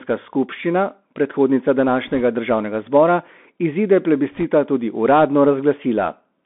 skupščina, predhodnica današnjega državnega zbora, izide plebiscita tudi uradno razglasila.